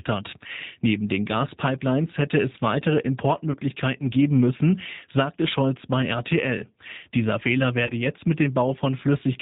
hat. Neben den Gaspipelines hätte es weitere Importmöglichkeiten geben müssen, sagte Scholz bei RTL. Dieser Fehler werde jetzt mit dem Bau von